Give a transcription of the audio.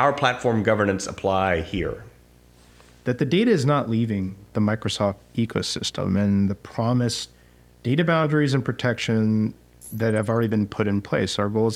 Platform governance apply here? That the data is not leaving the Microsoft ecosystem and the promised data boundaries and protection that have already been put in place. Our goal is